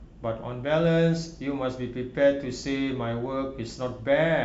but on balance you must be prepared to say my work is not bad